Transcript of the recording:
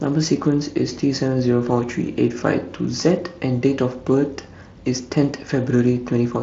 Number sequence IS T seven Zero four three eight five two Z and Date of birth IS tenth February twenty